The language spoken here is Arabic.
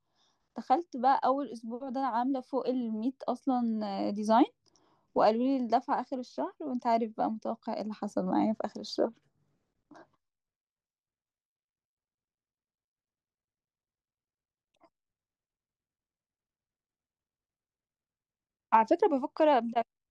دخلت بقى اول اسبوع ده عامله فوق ال 100 اصلا ديزاين وقالوا لي الدفعة آخر الشهر وانت عارف بقى متوقع ايه اللي حصل معايا في آخر الشهر على فكرة بفكر أبدأ